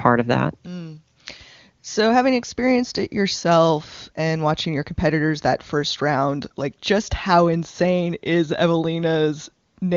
part of that. Mm. So, having experienced it yourself and watching your competitors that first round, like just how insane is Eveliina's